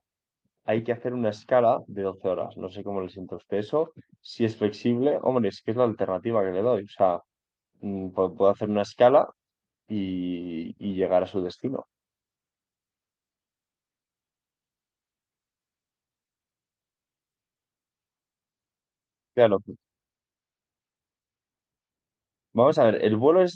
hay que hacer una escala de 12 horas. No sé cómo le siento a usted eso, si es flexible. Hombre, es que es la alternativa que le doy. O sea, mm, pu- puedo hacer una escala y, y llegar a su destino. Claro. Vamos a ver, el vuelo es,